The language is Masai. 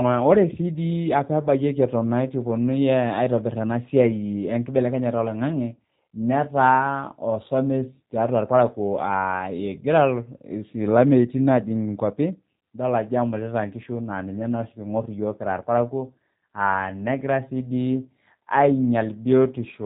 Ore si di apa abayieki eton itu eponui aitobir enasiai enkibelekenyata oloing'ang'e, netaa osomes tiatua irparakuo egira ilameitin ajing inkwapi, idol ajo emutita nkishu na ninye noshi king'or iyiok kira irparakuo, negira si di ainyal biotisho